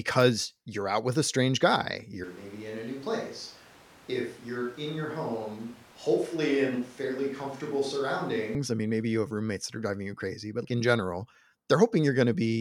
because you're out with a strange guy, you're maybe in a new place. If you're in your home hopefully in fairly comfortable surroundings. I mean, maybe you have roommates that are driving you crazy, but in general, they're hoping you're going to be